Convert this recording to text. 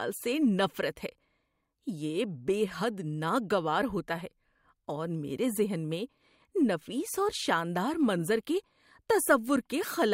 سے نفرت ہے۔ یہ بے حد ناگوار ہوتا ہے اور میرے ذہن میں نفیس اورشاندار منظر کے تصور کے